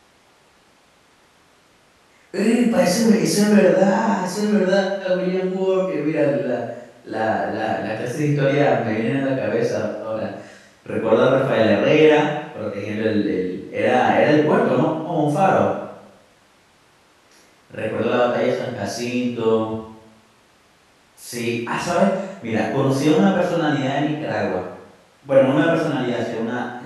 Eh, pa, eso es, eso es verdad, eso es verdad, William Walker. Mira, la, la, la, las clases de historia me vienen a la cabeza ahora. Recuerdo a Rafael Herrera protegiendo el, el- era, era el puerto, ¿no? Un faro. Recuerdo la batalla de San Jacinto. Sí, ah, ¿sabes? Mira, conocí a una personalidad de Nicaragua. Bueno, no una personalidad, sino una,